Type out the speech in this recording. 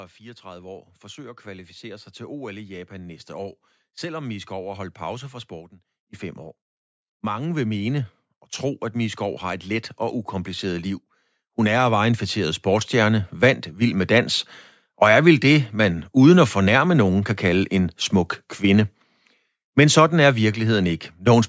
af 34 år forsøge at kvalificere sig til OL i Japan næste år, selvom Miskov har holdt pause fra sporten i fem år. Mange vil mene og tro, at Miskov har et let og ukompliceret liv. Hun er og var en sportsstjerne, vandt vild med dans, og er vil det, man uden at fornærme nogen kan kalde en smuk kvinde. Men sådan er virkeligheden ikke. Da hun